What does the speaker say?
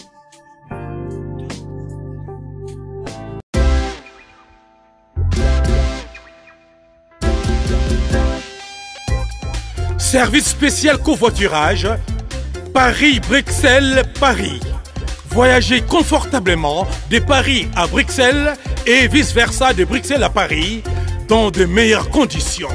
Service spécial covoiturage, Paris-Bruxelles-Paris. Voyagez confortablement de Paris à Bruxelles et vice-versa de Bruxelles à Paris dans de meilleures conditions.